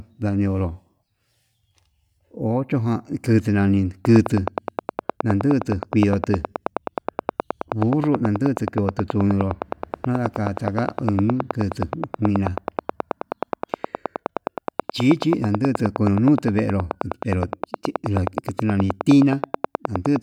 ndanioro, odotujan kutu nani tuu nandutu viotu burru nandutu kutu, tunulo nadakata ka'a uun kutu mina chichi kondutu andutu venró, venro venro kiti nani tiná andutu